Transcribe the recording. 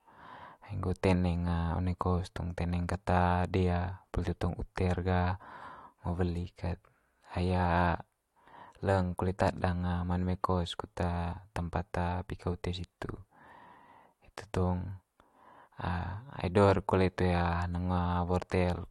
ai nggo teneng one kos tong teneng kat dea poli itu tong ute'r ga ngo weli ket, ai leng kole tadang mai one mai kos kut tempat pika ute situ. Itu tong ai do'r kole toe hanang wortel